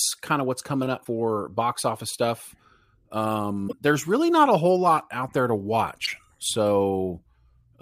kind of what's coming up for box office stuff. Um, there's really not a whole lot out there to watch. So,